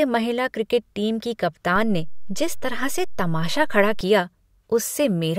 महिला cricket team की कप्तान ने जिस तरह से तमाशा खड़ा किया, उससे मेरा